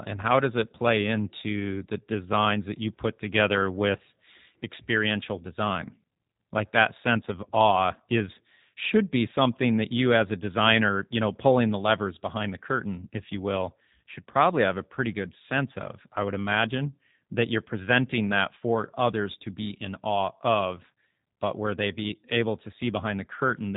and how does it play into the designs that you put together with experiential design? Like that sense of awe is should be something that you as a designer, you know, pulling the levers behind the curtain, if you will, should probably have a pretty good sense of, I would imagine that you're presenting that for others to be in awe of. But where they be able to see behind the curtain, they